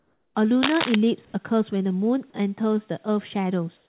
a lunar eclipse occurs when the moon enters the earth shadows